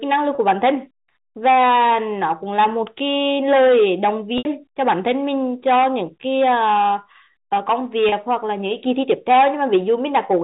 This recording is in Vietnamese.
cái năng lực của bản thân và nó cũng là một cái lời động viên cho bản thân mình cho những cái ờ, ờ, công việc hoặc là những cái kỳ thi tiếp theo nhưng mà ví dụ mình đã cố